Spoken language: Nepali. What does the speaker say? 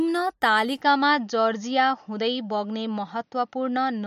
निम्न तालिकामा जर्जिया हुँदै बग्ने महत्त्वपूर्ण